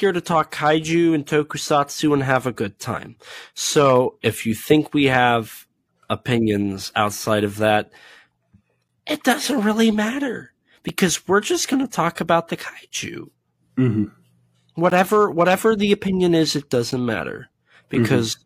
here to talk kaiju and tokusatsu and have a good time. So if you think we have opinions outside of that, it doesn't really matter because we're just going to talk about the kaiju. Mm-hmm. Whatever whatever the opinion is, it doesn't matter because